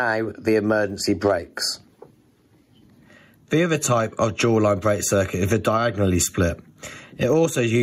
now the emergency brakes. The other type of dual-line brake circuit is the diagonally split. It also uses